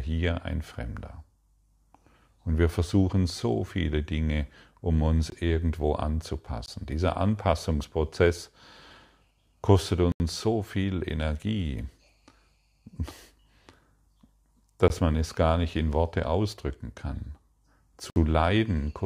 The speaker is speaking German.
hier ein Fremder. Und wir versuchen so viele Dinge, um uns irgendwo anzupassen. Dieser Anpassungsprozess kostet uns so viel Energie, dass man es gar nicht in Worte ausdrücken kann. Zu leiden